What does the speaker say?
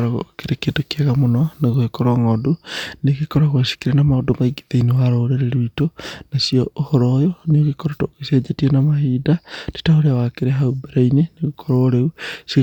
ũkĩrĩ kĩndũ kĩega mũno nĩ gũgĩkorwo ng'ondu, nĩ igĩkoragwo ikĩrĩ na maũndũ maingĩ thĩ-inĩ wa rũrĩrĩ rwitũ. Nacio ũhoro ũyũ nĩ ũgĩkoretwo ũgĩcenjetie na mahinda, ti ta ũrĩa wakĩrĩ hau mbere-inĩ nĩ gũkorwo rĩu